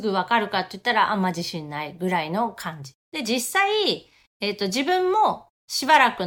ぐわかるかって言ったらあんま自信ないぐらいの感じ。で、実際、えっ、ー、と、自分もしばらく